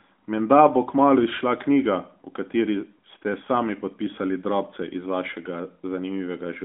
Menda bo kmalu izšla knjiga, v kateri ste sami popisali drobce iz vašega zanimivega